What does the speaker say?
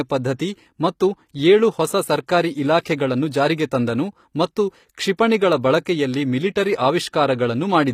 ಪದ್ಧತಿ ಮತ್ತು ಏಳು ಹೊಸ ಸರ್ಕಾರಿ ಇಲಾಖೆಗಳನ್ನು ಜಾರಿಗೆ ತಂದನು ಮತ್ತು ಕ್ಷಿಪಣಿಗಳ ಬಳಕೆಯಲ್ಲಿ ಮಿಲಿಟರಿ ಆವಿಷ್ಕಾರಗಳನ್ನು